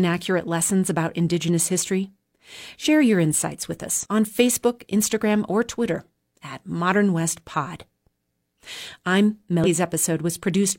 inaccurate lessons about Indigenous history? Share your insights with us on Facebook, Instagram, or Twitter at Modern West Pod. I'm Melodie Today's episode was produced